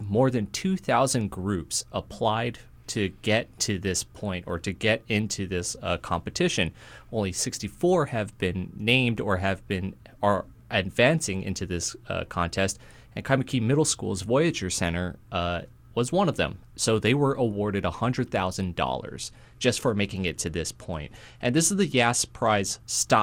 more than 2,000 groups applied to get to this point or to get into this uh, competition. Only 64 have been named or have been are advancing into this uh, contest. And Kaimuki Middle School's Voyager Center uh, was one of them. So they were awarded $100,000 just for making it to this point. And this is the Yass Prize STOP